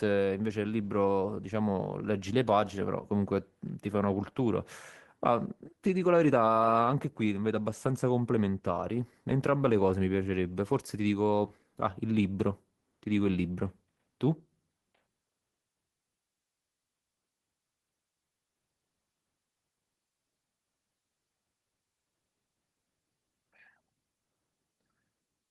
Invece il libro, diciamo, leggi le pagine, però comunque mm, ti fa una cultura. Ma ti dico la verità, anche qui vedo abbastanza complementari. Entrambe le cose mi piacerebbe. Forse ti dico, ah, il libro. Ti dico il libro. Tu?